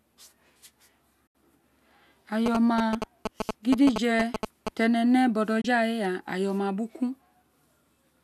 a yoma gidije ténè ne bọjawe ghaan ayoma buru kun